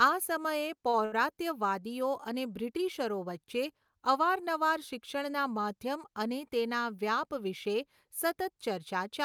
આ સમયે પૌરાત્યવાદીઓ અને બ્રિટીશરો વચ્ચે અવારનવાર શિક્ષણના માધ્યમ અને તેના વ્યાપ વિશે સતત ચર્ચા